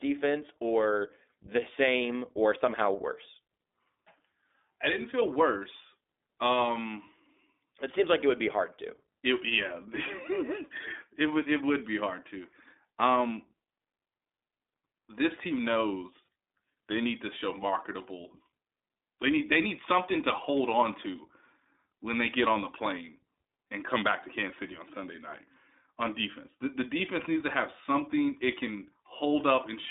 defense or the same or somehow worse? I didn't feel worse. Um it seems like it would be hard to. It yeah. it would it would be hard to. Um, this team knows they need to show marketable. They need they need something to hold on to when they get on the plane and come back to Kansas City on Sunday night on defense. The, the defense needs to have something it can hold up and